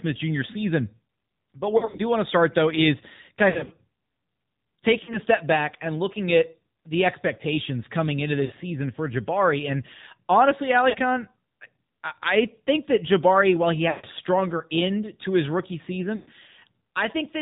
Smith Jr. season. But where we do want to start, though, is kind of taking step back and looking at the expectations coming into this season for Jabari. And honestly, Alykhan, I think that Jabari, while he had stronger end to his rookie season, I think that